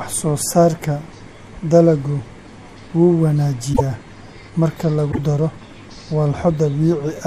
Wax-soo-saarka dalaggu wuu wanaajiyaa marka lagu daro walxo dabiici